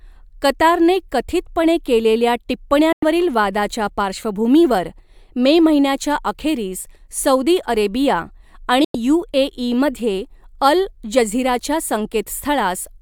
कतारने कथितपणे केलेल्या टिप्पण्यांवरील वादाच्या पार्श्वभूमीवर मे महिन्याच्या अखेरीस सौदी अरेबिया आणि यू.ए.ई.मध्ये अल जझीराच्या संकेतस्थळास